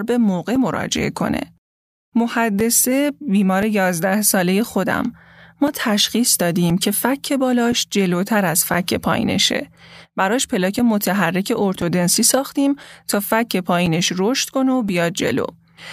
به موقع مراجعه کنه. محدثه بیمار 11 ساله خودم ما تشخیص دادیم که فک بالاش جلوتر از فک پایینشه. براش پلاک متحرک ارتودنسی ساختیم تا فک پایینش رشد کنه و بیاد جلو.